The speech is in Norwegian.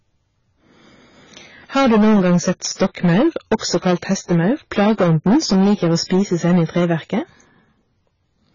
Har du noen gang sett stokkmaur, også kalt hestemaur, plageånden som liker å spise seg inn i treverket?